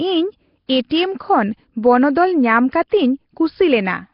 ᱤᱧ ATM ᱠᱷᱚᱱ ᱵᱚᱱᱚᱫᱚᱞ ᱧᱟᱢ ᱠᱟᱛᱤᱧ ᱠᱩᱥᱤ ᱞᱮᱱᱟ